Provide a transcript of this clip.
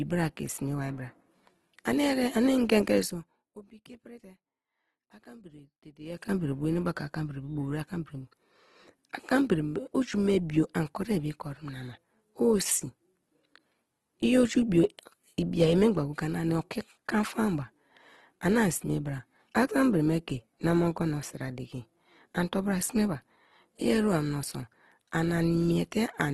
bra ke sme ba bra? ani gange so, obi ke prite akambere dede ye akambere bue enebaka akambere bii bobiri akambere bu akambere bu oju me bio an kori me kon nama o sii i oju me bio ibi-a memgba go-go-e ani ani oki kan faam ma ani sme bra, akambre me ke nama ogono sra diki ani tobra sme ba? Iereba miniso ani an meite